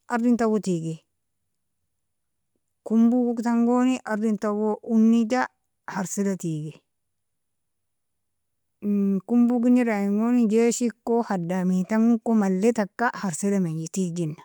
ardin tawo tigi, kumbu tangoini ardin tawo unija harseda tigi, in kumbou irjnda a'agin goni jeaeshi'kko, khdamitanguko malle taka, harseda menji tigjina,